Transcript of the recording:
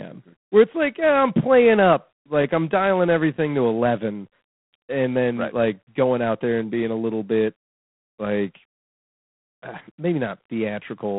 am, mm-hmm. where it's like yeah, I'm playing up, like I'm dialing everything to eleven, and then right. like going out there and being a little bit like uh, maybe not theatrical,